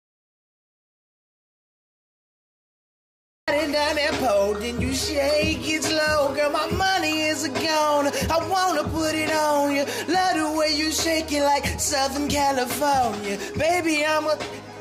it down that pole, then you shake it slow. Girl, my money is a gone. I wanna put it on you. Love the way you shake it like Southern California. Baby, I'm a